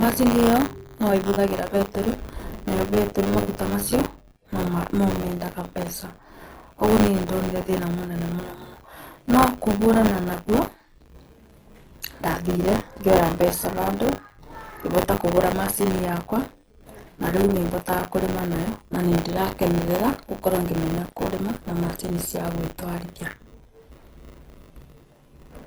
Macini ĩyo no ĩhũthagĩra betũrũ, nayo betũrũ maguta macio no mendaga mbeca. Ũguo niĩ nĩ ndonire thĩna mũnene mũno mũno. No kũbũrana naguo ndathire ngĩoya mbeca bandũ, ngĩhota kũgũra macini yakwa, na rĩu nĩ botaga kũrĩma nayo na nĩ ndĩrakenerera gũkorwo ngĩmenya kũrĩma na macini cia gwĩtwarithia.